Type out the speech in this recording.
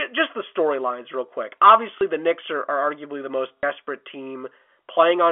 j- just the storylines, real quick. Obviously, the Knicks are, are arguably the most desperate team playing on